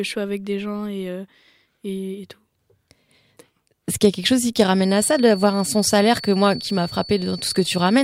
je sois avec des gens et, euh, et, tout. Ce qu'il y a quelque chose qui ramène à ça, d'avoir un son salaire que moi, qui m'a frappé dans tout ce que tu ramènes,